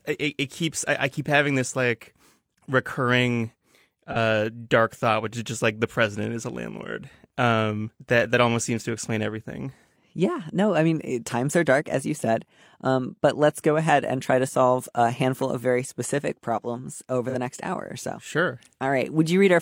it, it, keeps. I, I, keep having this like recurring uh, dark thought, which is just like the president is a landlord. Um, that that almost seems to explain everything. Yeah, no, I mean, times are dark, as you said. Um, but let's go ahead and try to solve a handful of very specific problems over the next hour or so. Sure. All right. Would you read our